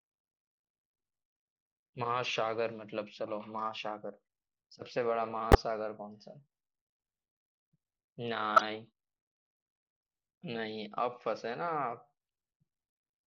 महासागर मतलब चलो महासागर सबसे बड़ा महासागर कौन सा है नहीं नहीं अब फंसे ना आप